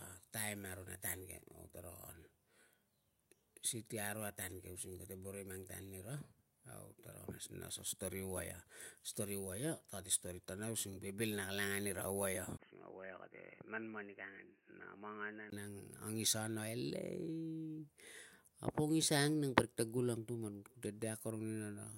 taim aro na tan ke no taraka ol si de aro a tan ke using kate boro i mang tan nira, au taraka nas aro na stori i waia. Stori i waia tarate stori tana using bibil nang na kala angan ira a waia using a waia kate manmanik angan, na mangana nang, a ngisana elei! A po ngisa ang nang parik ta gulang tuman, kute de akorong nina na